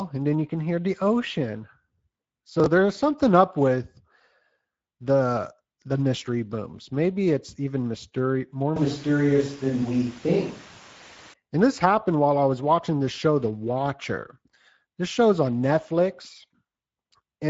and then you can hear the ocean. So there's something up with the the mystery booms. Maybe it's even mystery more mysterious than we think. And this happened while I was watching this show The Watcher. This show's on Netflix and